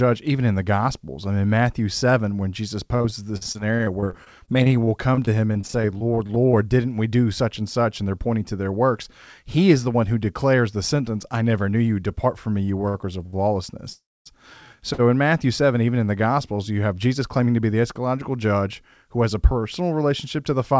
judge, even in the Gospels. I mean, Matthew 7, when Jesus poses this scenario where many will come to him and say, Lord, Lord, didn't we do such and such? And they're pointing to their works. He is the one who declares the sentence, I never knew you, depart from me, you workers of lawlessness. So in Matthew 7, even in the Gospels, you have Jesus claiming to be the eschatological judge who has a personal relationship to the